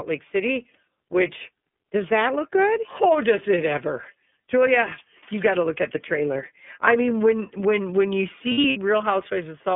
Lake City, which does that look good? Oh, does it ever, Julia? You got to look at the trailer. I mean, when when when you see Real Housewives of Salt